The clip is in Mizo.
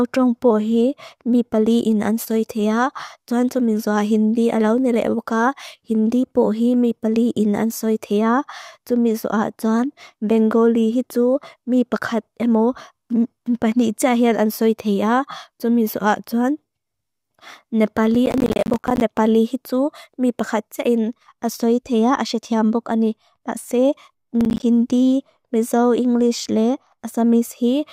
tsung po hi, mi pali in an soi tei a, tsuan tsu misua hindi alaune le e boka, hindi po hi. Mi pali in an soi tei a, tsu misua tsuan, bengo li hi tsu, mi pakat emo, mpani tsa hea an soi tei a, tsu misua tsuan. Nepali ani le boka, nepali hi tsu, mi pakat tsain, an soi tei a, aset hea an boka ani, natsi, hindi, misau, inglish le, asamish hi,